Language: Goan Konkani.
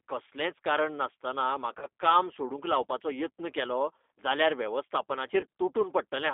कसलेंच कारण नासतना म्हाका काम सोडूंक लावपाचो यत्न केलो जाल्यार वेवस्थापनाचेर तुटून पडटलें